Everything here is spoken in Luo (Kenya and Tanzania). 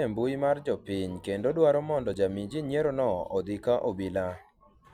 e mbui mar jopiny kendo dwaro mondo jamii ji nyiero'no odhi ka obila